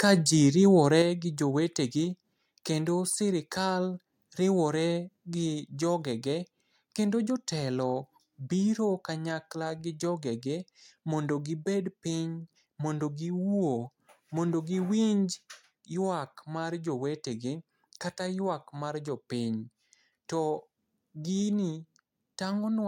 ka ji riwore gi jowetegi kendo sirkal riwore gi jogege, kendo jotelo biro kanyakla gi jogege mondo gibed piny mondo giwuo mondo giwinj ywak mar jowetegi kata yuak mar jopiny. To gini tang'onua